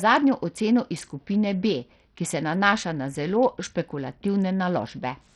zadnjo oceno iz skupine B, ki se nanaša na zelo špekulativne naložbe.